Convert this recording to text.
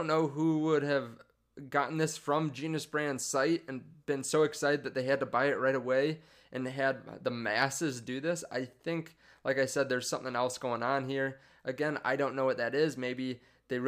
know who would have gotten this from Genius Brand's site and been so excited that they had to buy it right away and had the masses do this. I think, like I said, there's something else going on here. Again, I don't know what that is. Maybe they